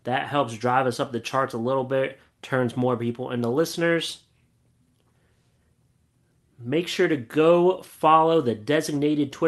That helps drive us up the charts a little bit, turns more people into listeners make sure to go follow the designated Twitter